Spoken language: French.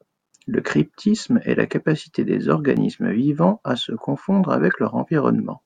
Le cryptisme est la capacité des organismes vivants à se confondre avec leur environnement.